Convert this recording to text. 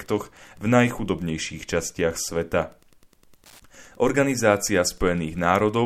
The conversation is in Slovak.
projektoch v najchudobnejších častiach sveta. Organizácia Spojených národov